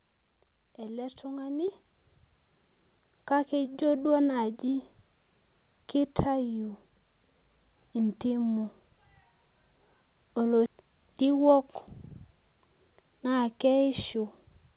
ele tung'ani, kake ijo duo naji kitayu entimu, olotiwok naa keishu